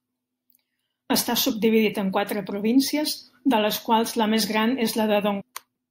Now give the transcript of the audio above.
Està subdividit en quatre províncies de les quals la més gran és la de